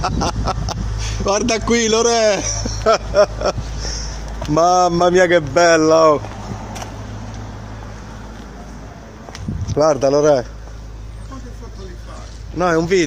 guarda qui Lore Mamma mia che bella! Oh. Guarda Lore. No, è un video,